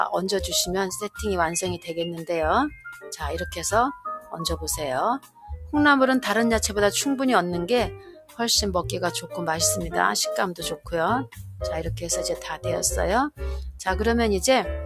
얹어주시면 세팅이 완성이 되겠는데요. 자 이렇게 해서 얹어보세요. 콩나물은 다른 야채보다 충분히 얹는 게 훨씬 먹기가 좋고 맛있습니다. 식감도 좋고요. 자 이렇게 해서 이제 다 되었어요. 자 그러면 이제